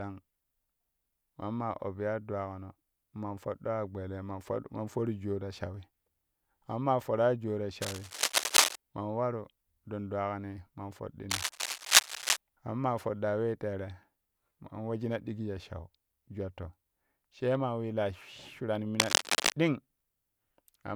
dang mamma oppyaa dwakuno man foɗɗo agbelo man for jaa ta shaui mamma foraa jaa ta shaui man waru dandwakunoi man foɗɗina mamma foɗɗaa wee teere man wejina ɗigi jwal shau to sai ma wilaa shuran mina ɗing